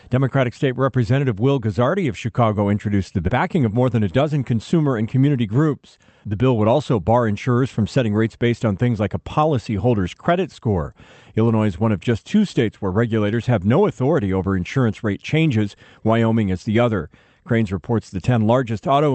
Democratic State Representative Will Guzzardi of Chicago introduced the backing of more than a dozen consumer and community groups. The bill would also bar insurers from setting rates based on things like a policyholder's credit score. Illinois is one of just two states where regulators have no authority over insurance rate changes. Wyoming is the other. Crain's reports the 10 largest auto